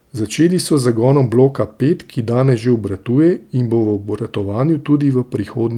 Začeli so z zagonom bloka pet, ki danes že obratuje in bo v obratovanju tudi v prihodnjih